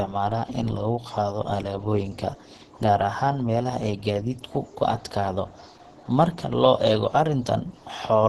isticmaalaa in lagu qaado alaabooyinka, gaar ahaan meelaha ay gaadiidku ku adkaado. Marka loo eego arrintan, xoolo